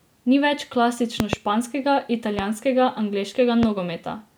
Ni več klasično španskega, italijanskega, angleškega nogometa.